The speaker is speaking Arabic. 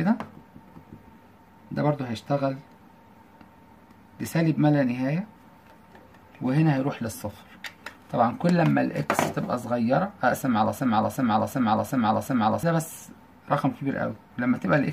كده ده برضو هيشتغل بسالب ما لا نهايه وهنا هيروح للصفر طبعا كل لما الاكس تبقى صغيره اقسم على ده بس رقم كبير قوي لما تبقى